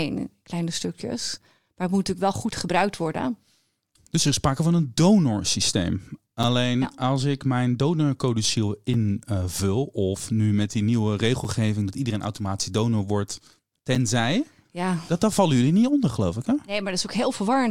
heen, kleine stukjes. Maar het moet natuurlijk wel goed gebruikt worden. Dus er is sprake van een donorsysteem. Alleen als ik mijn donorcodiciel invul, of nu met die nieuwe regelgeving dat iedereen automatisch donor wordt, tenzij. Ja. Dat, daar vallen jullie niet onder, geloof ik. Hè? Nee, maar dat is ook heel verwarrend